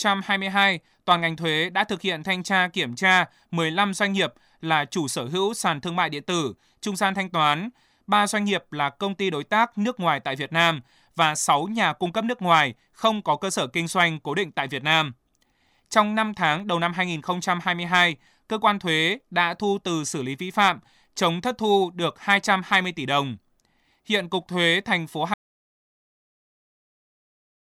2022, toàn ngành thuế đã thực hiện thanh tra kiểm tra 15 doanh nghiệp là chủ sở hữu sàn thương mại điện tử, trung gian thanh toán, 3 doanh nghiệp là công ty đối tác nước ngoài tại Việt Nam và 6 nhà cung cấp nước ngoài không có cơ sở kinh doanh cố định tại Việt Nam. Trong 5 tháng đầu năm 2022, cơ quan thuế đã thu từ xử lý vi phạm, chống thất thu được 220 tỷ đồng hiện Cục Thuế thành phố Hà